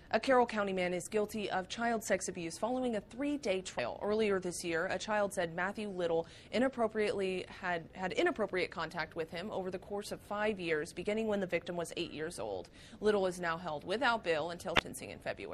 A Carroll County man is guilty of child sex abuse following a three-day trial. Earlier this year, a child said Matthew Little inappropriately had, had inappropriate contact with him over the course of five years, beginning when the victim was eight years old. Little is now held without bail until sentencing in February.